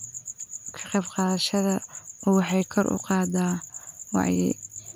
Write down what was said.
Ka qaybqaadashada U waxay kor u qaadaa wacyiga